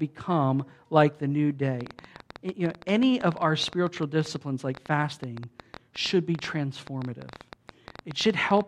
become like the new day. You know, any of our spiritual disciplines, like fasting, should be transformative. It should help